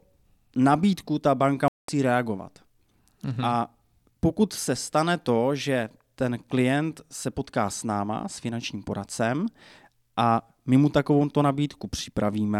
nabídku ta banka musí reagovat. Mhm. A pokud se stane to, že ten klient se potká s náma, s finančním poradcem, a my mu takovou to nabídku připravíme,